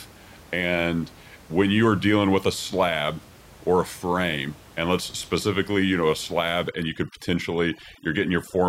And when you are dealing with a slab or a frame and let's specifically you know a slab and you could potentially you're getting your form